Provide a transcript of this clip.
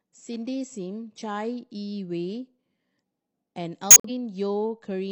Cindy Sim Chai Yee Wei and Alvin Yeo Khirn